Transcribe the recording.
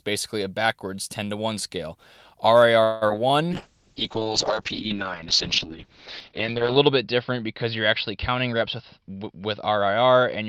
basically a backwards 10 to 1 scale. RIR 1 equals RPE 9 essentially. And they're a little bit different because you're actually counting reps with with RIR and